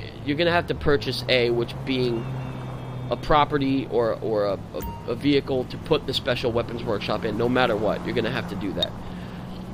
you're gonna have to purchase A, which being a property or, or a, a, a vehicle to put the special weapons workshop in no matter what. You're gonna have to do that.